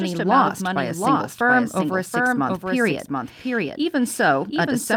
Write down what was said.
amount of money lost by a single firm over a six month period. Even